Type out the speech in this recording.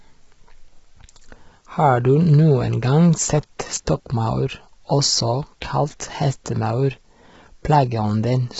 Har du noen gang sett stokkmaur, også kalt hestemaur, plageånden